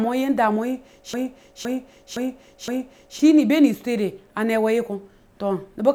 mwoyim da mwoyi chi chi ni- be ni swe de a newe yiko nibu